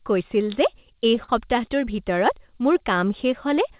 কৈছিল যে এই সপ্তাহটোৰ ভিতৰত মোৰ কাম শেষ হ'লে